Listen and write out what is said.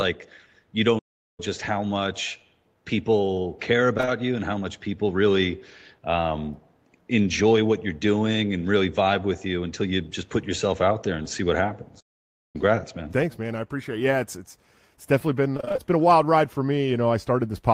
like you don't just how much people care about you and how much people really um, enjoy what you're doing and really vibe with you until you just put yourself out there and see what happens. congrats, man. Thanks, man. I appreciate. It. Yeah, it's it's it's definitely been uh, it's been a wild ride for me. You know, I started this